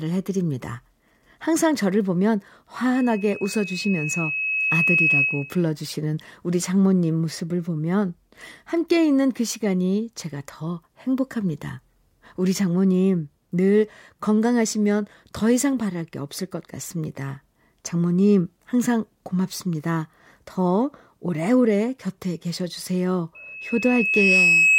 해드립니다. 항상 저를 보면 환하게 웃어주시면서 아들이라고 불러주시는 우리 장모님 모습을 보면 함께 있는 그 시간이 제가 더 행복합니다. 우리 장모님 늘 건강하시면 더 이상 바랄 게 없을 것 같습니다. 장모님, 항상 고맙습니다. 더 오래오래 곁에 계셔 주세요. 효도할게요.